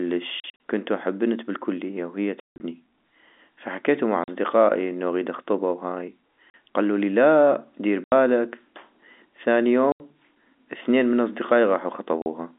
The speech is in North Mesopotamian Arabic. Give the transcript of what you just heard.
كلش ، كنتو احب بنت بالكلية وهي تحبني - فحكيتو مع اصدقائي انو اغيد اخطبا وهاي، قلولي لأ ديربالك - ثاني يوم ثنين من اصدقائي غاحو خطبوها